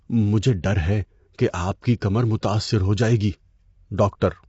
مجھے ڈر ہے کہ آپ کی کمر متاثر ہو جائے گی۔ (ڈاکٹر)